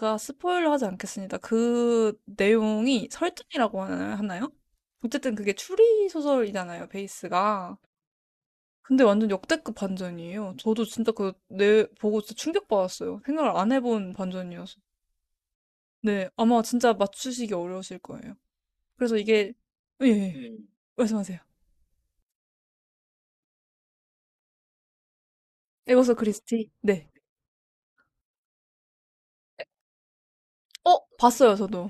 제가 스포일러 하지 않겠습니다. 그 내용이 설정이라고 하나- 하나요? 어쨌든 그게 추리 소설이잖아요, 베이스가. 근데 완전 역대급 반전이에요. 저도 진짜 그, 내, 보고 진짜 충격받았어요. 생각을 안 해본 반전이어서. 네, 아마 진짜 맞추시기 어려우실 거예요. 그래서 이게, 예, 예. 음. 말씀하세요. 에거서 크리스티? 네. 어, 봤어요, 저도.